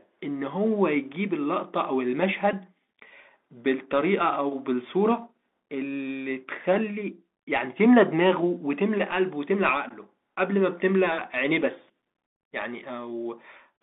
ان هو يجيب اللقطة او المشهد بالطريقة او بالصورة اللي تخلي يعني تملى دماغه وتملى قلبه وتملى عقله قبل ما بتملى عينيه بس يعني او